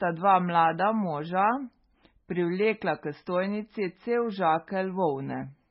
sta dva mlada moža privlekla k stojnici cel žakelj volne.